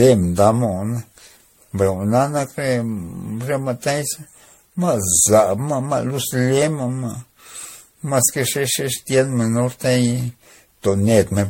ze mda ma' jwa'na mbay jwa'na nak re- re ma' tayaza ma' zab ma', ma' yaluz ma' ma' maske xe- xe tyenmen ortaya toned men